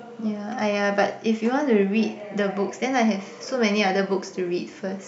yeah !aiya! but if you want to read the books then I have so many other books to read first